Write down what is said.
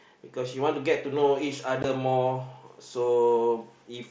because you want to get to know each other more so if